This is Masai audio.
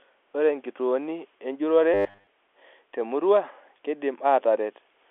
Ore nkituoni enjurore temurua keidim ataret